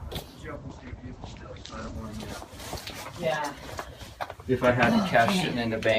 Yeah. If I had to cash sitting in the bank,